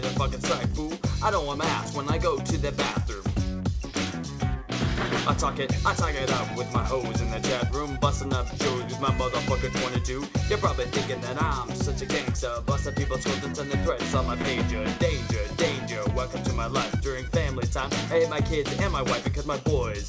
fucking psych, I don't want ass when I go to the bathroom. I talk it, I talk it up with my hoes in the chat room, busting up shows with my motherfucker 22. You're probably thinking that I'm such a gangster, busting people's codes and sending threats on my pager. Danger, danger, welcome to my life during family time. I hate my kids and my wife because my boys